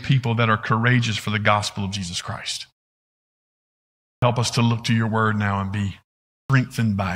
people that are courageous for the gospel of Jesus Christ. help us to look to your word now and be strengthened by